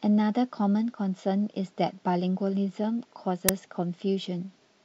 another common concern is that bilingualism causes confusion